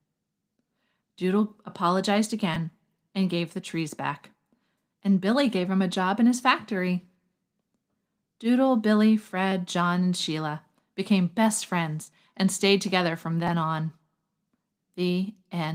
Doodle apologized again and gave the trees back. And Billy gave him a job in his factory. Doodle, Billy, Fred, John, and Sheila became best friends and stayed together from then on. The end.